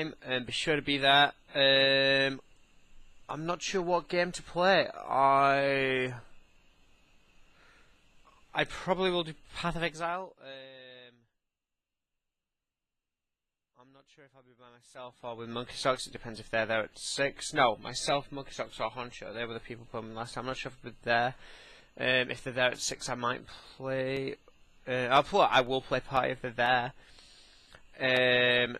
and um, be sure to be there. Um, I'm not sure what game to play. I... I probably will do Path of Exile. Um, I'm not sure if I'll be by myself or with Monkey Socks. It depends if they're there at 6. No, myself, Monkey Socks or Honcho. They were the people playing last time. I'm not sure if they're there. Um, if they're there at 6, I might play... Uh, I'll play, I will play party if they're there. Um,